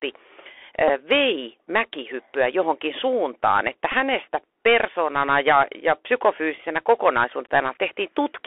äh, vei mäkihyppyä johonkin suuntaan, että hänestä persoonana ja, ja psykofyysisenä kokonaisuutena tehtiin